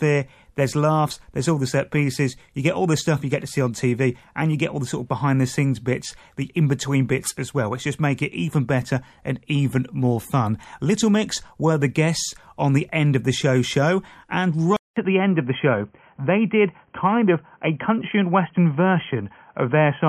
There's laughs, there's all the set pieces, you get all the stuff you get to see on TV, and you get all the sort of behind the scenes bits, the in between bits as well, which just make it even better and even more fun. Little Mix were the guests on the end of the show show, and right at the end of the show, they did kind of a country and western version of their